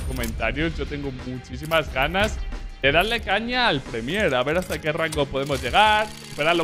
comentarios. Yo tengo muchísimas ganas de darle caña al Premier. A ver hasta qué rango podemos llegar. Superar los